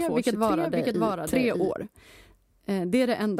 22-23 vilket varade i tre år. Eh, det är det enda